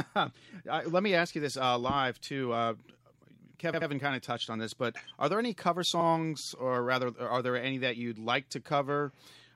let me ask you this uh, live too. Uh, Kevin kind of touched on this, but are there any cover songs, or rather, are there any that you'd like to cover